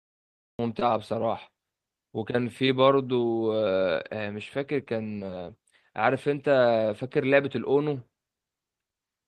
ممتعة بصراحة وكان في برضو آه، آه، مش فاكر كان آه، عارف انت فاكر لعبة الأونو